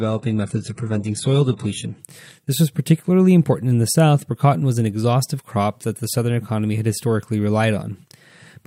developing methods of preventing soil depletion. This was particularly important in the South, where cotton was an exhaustive crop that the Southern economy had historically relied on.